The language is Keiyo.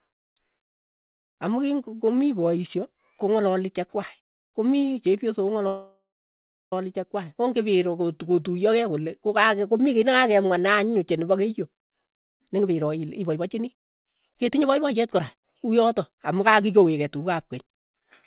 amu king'omii poisho, kong'alali chekwai, ko mii chepyosok kong'alali chekwai, kong'ipiro kot- kotuiyo kei kole koka ake komi kiy ne ka kemwa na anyiny ochei nepa keiyo, nengipiro ile ipaipachini, ketinye poipoyeet kora kuyotok, amu ka kikoweek tukuk ap keny,